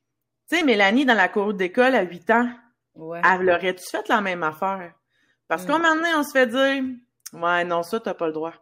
Tu sais, Mélanie, dans la cour d'école à 8 ans, elle aurait-tu fait la même affaire? Parce mm. qu'à un moment donné, on se fait dire Ouais, non, ça, t'as pas le droit.